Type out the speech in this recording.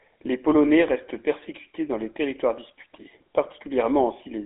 Les Polonais restent persécutés dans les territoires disputés, particulièrement en Silésie.